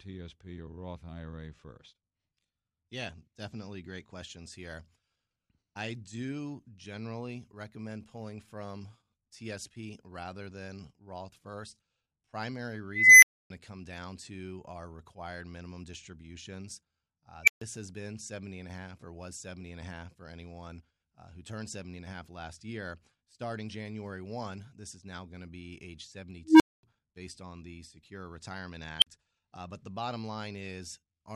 TSP or Roth IRA first? Yeah, definitely great questions here. I do generally recommend pulling from TSP rather than Roth first. Primary reason to come down to our required minimum distributions. Uh, this has been 70 and a half or was 70 and a half for anyone uh, who turned 70 and a half last year. Starting January 1, this is now going to be age 72 based on the Secure Retirement Act. Uh, but the bottom line is